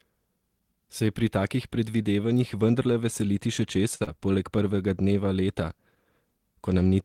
Se je pri takih predvidevanjih vendarle veseliti še česa, poleg prvega dneva leta, ko nam ni